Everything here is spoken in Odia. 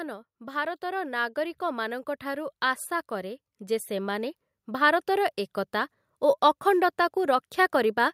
ଭାରତର ନାଗରିକମାନଙ୍କଠାରୁ ଆଶାକରେ, ଯେ ସେମାନେ ଭାରତର ଏକତା ଓ ଅଖଣ୍ଡତାକୁ ରକ୍ଷାକରିବା